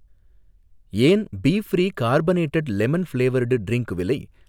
ஏன் B free carbonated lemon flavoured drink விலை